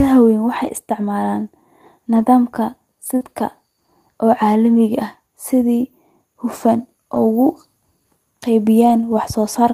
waaweyni waxay isticmaalaan nidaamyada saadka ee caalamiga ah si ay si hufan ugu qaybiyaan wax soo saarka